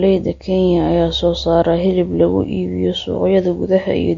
Kenya ayaa soo saara hilib lagu iibiyo suuqyada gudaha iyo